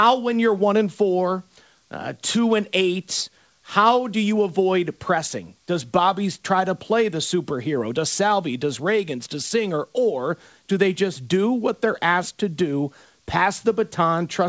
How, when you're one and four, uh, two and eight, how do you avoid pressing? Does Bobby try to play the superhero? Does Salvy, does Ragans, does Singer, or do they just do what they're asked to do, pass the baton, trust